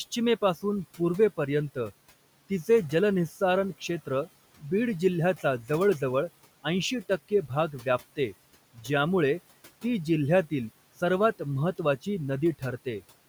पश्चिमेपासून पूर्वेपर्यंत तिचे जलनिहिस्सारण क्षेत्र बीड जिल्ह्याचा जवळजवळ ऐंशी टक्के भाग व्यापते, ज्यामुळे ती जिल्ह्यातील सर्वात महत्त्वाची नदी ठरते.